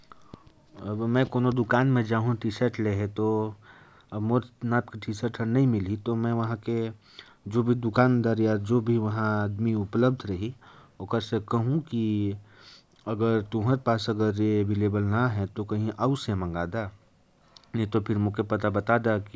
अब, अगर मैं किसी दुकान में जाऊं और नाप के हिसाब से टीशर्ट न मिले, तो मैं दुकानदार से कहूंगा,"ले यार, कल तक मंगा दे नहीं तो बता, और कहां